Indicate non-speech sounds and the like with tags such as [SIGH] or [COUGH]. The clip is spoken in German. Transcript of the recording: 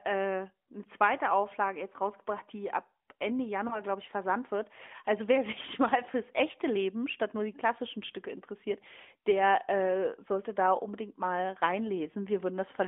äh, eine zweite Auflage jetzt rausgebracht, die ab Ende Januar, glaube ich, versandt wird. Also wer [LAUGHS] sich mal fürs echte Leben statt nur die klassischen Stücke interessiert, der äh, sollte da unbedingt mal reinlesen. Wir würden das